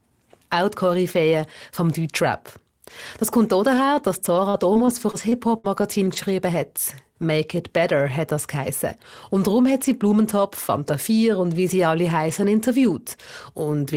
Auch die Koryphäe vom Deutschrap. Das kommt daher, dass Zara Thomas für ein Hip-Hop-Magazin geschrieben hat. «Make it better» hat das geheissen. Und darum hat sie Blumentopf, Fanta 4 und wie sie alle heißen interviewt. Und